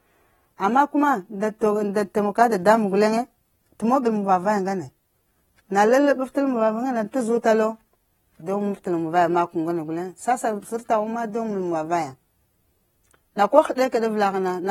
amma kuma nda temako nda temakuwa dadamuŋ guleŋ t’ mogəl mun-va-vaya ŋgane na la ləɓaftal mun-va-vaya ŋgane ta zu talo, da wumabtal mun vaya makw ŋgane, sasa sərta wama da wumatal mun vaya ŋgane. Na ko həɗeka ɗa avela